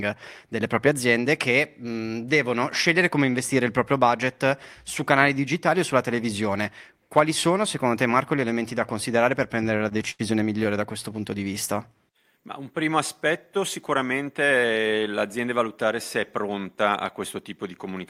delle proprie aziende che mh, mm, devono scegliere come investire il proprio budget su canali digitali o sulla televisione. Quali sono, secondo te Marco, gli elementi da considerare per prendere la decisione migliore da questo punto di vista? Ma un primo aspetto sicuramente è l'azienda valutare se è pronta a questo tipo di